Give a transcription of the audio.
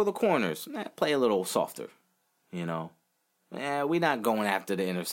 of the corners eh, play a little softer, you know. Yeah, we're not going after the interception